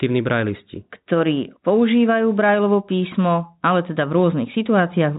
aktívni brajlisti. Ktorí používajú brajlovo písmo, ale teda v rôznych situáciách, v